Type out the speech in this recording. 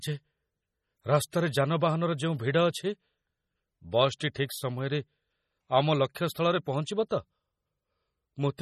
ଯେ ରାସ୍ତାରେ ଯାନବାହନର ଯେଉଁ ଭିଡ଼ ଅଛି, ବସ୍‌ଟି ଠିକ୍ ସମୟରେ ଆମ ଲକ୍ଷ୍ୟ ସ୍ଥଳରେ ପହଞ୍ଚିବ ତ? ମୋତେ